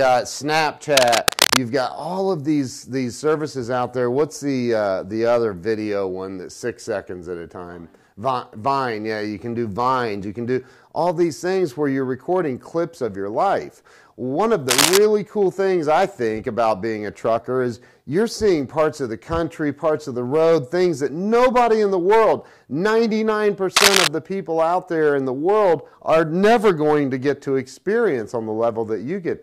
got Snapchat you've got all of these these services out there. What's the uh, the other video one that's six seconds at a time? Vine, yeah, you can do vines, you can do all these things where you're recording clips of your life. One of the really cool things I think about being a trucker is you're seeing parts of the country, parts of the road, things that nobody in the world, 99% of the people out there in the world, are never going to get to experience on the level that you get